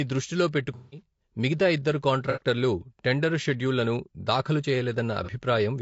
దృష్టిలో పెట్టుకొని, మిగతా ఇద్దరు కాంట్రాక్టర్లు, టెండర్ షెడ్యూళ్లను దాఖలు చేయలేదన్న అభిప్రాయం